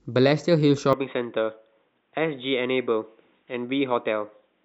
Balestier Hill Shopping Centre S G Enable and V Hotel